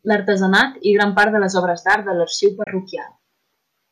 l'artesanat i gran part de les obres d'art de l'arxiu parroquial.